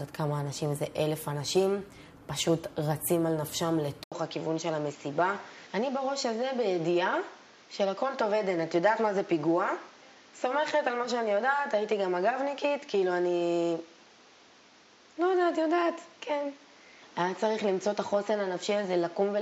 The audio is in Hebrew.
יודעת כמה אנשים, איזה אלף אנשים, פשוט רצים על נפשם לתוך הכיוון של המסיבה. אני בראש הזה בידיעה של הכל טוב עדן, את יודעת מה זה פיגוע? סומכת על מה שאני יודעת, הייתי גם אגבניקית, כאילו אני... לא יודעת, יודעת, כן. היה צריך למצוא את החוסן הנפשי הזה, לקום